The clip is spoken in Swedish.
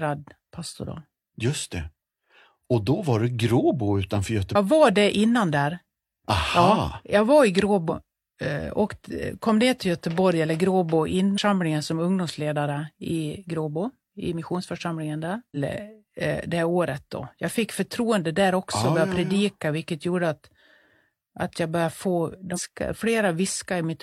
pastor. Då. Just det. Och då var det Gråbo utanför Göteborg Jag var det innan där. Aha. Ja, jag var i Gråbo eh, och eh, kom ner till Göteborg, eller Gråbo, innan. församlingen som ungdomsledare i Gråbo, i missionsförsamlingen där. eh, det här året då. Jag fick förtroende där också, ah, började predika, ja. vilket gjorde att, att jag började få, de viska, flera viska i mitt